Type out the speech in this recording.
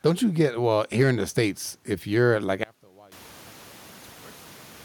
Don't you get well here in the states? If you're like after a while, you get tenure. It's worse there, dude.